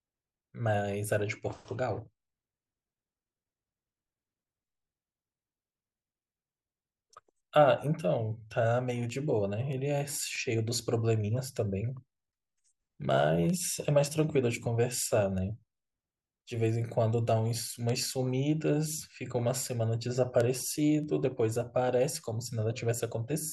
mas era de Portugal. Ah, então, tá meio de boa, né? Ele é cheio dos probleminhas também, mas é mais tranquilo de conversar, né? De vez em quando dá uns, umas sumidas, fica uma semana desaparecido, depois aparece como se nada tivesse